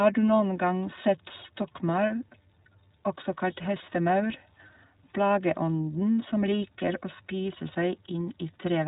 Har du noen gang sett stokkmaur, også kalt hestemaur , plageånden som liker å spise seg inn i